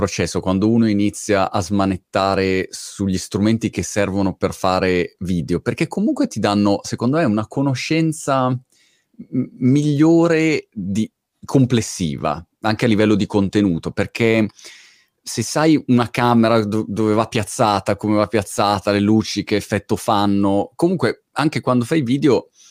processo quando uno inizia a smanettare sugli strumenti che servono per fare video, perché comunque ti danno, secondo me, una conoscenza m- migliore di, complessiva, anche a livello di contenuto, perché se sai una camera do- dove va piazzata, come va piazzata, le luci, che effetto fanno, comunque anche quando fai video